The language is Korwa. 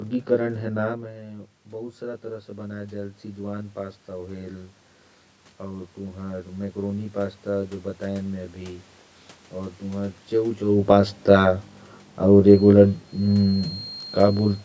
वर्गीकरण बहुत सारे प्रकारों में होता है। जैसे सिजवान पास्ता, और अभी मैक्रोनी पास्ता, और एक इटालियन